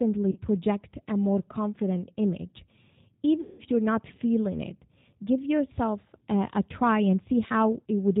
instantly project a more confident image, even if you're not feeling it. Give yourself a, a try and see how it would